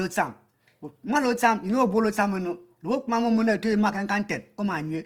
otcham oma a otcham ye obuong na le okpoma mon kankan nten oma yue